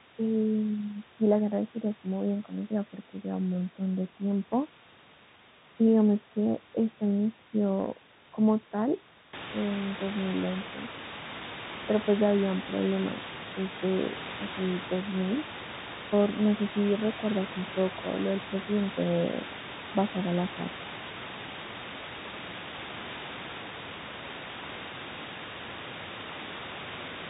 em, sí, la guerra de Siria es muy bien conocida porque lleva un montón de tiempo. Y digamos que esta inició como tal en 2011, pero pues ya habían problemas desde casi 2000. Por, no sé si recuerdas un poco lo del presidente de Bashar al-Assad.